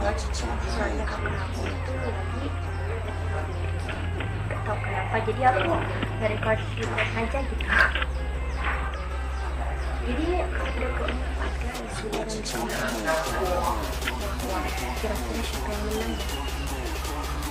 cici soalnya kakak aku itu lagi gak tau kenapa jadi aku nge-record record aja gitu jadi udah keempat guys giliran semuanya kira-kira siapa yang menang